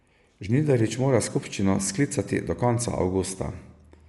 Žnidarič mora skupščino sklicati do konca avgusta.